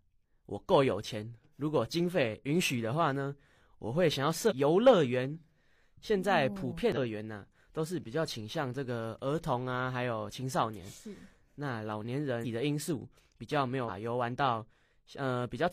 我够有钱，如果经费允许的话呢，我会想要设游乐园。现在普遍乐园呢，都是比较倾向这个儿童啊，还有青少年。那老年人体的因素，比较没有法游玩到，呃，比较